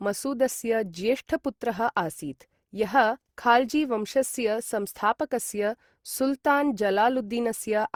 मसूदस्य ज्येष्ठपुत्रः आसीत्, यः खाल्जीवंशस्य संस्थापकस्य सुल्तान् जलालुद्दीनस्य